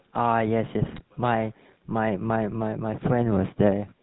ah yes yes my my my my my friend was there